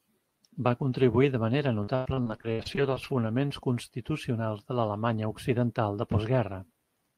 Va contribuir de manera notable en la creació dels fonaments constitucionals d'Alemanya Occidental de postguerra.